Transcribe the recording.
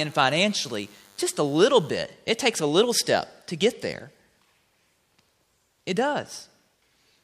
in financially, just a little bit, it takes a little step to get there. It does.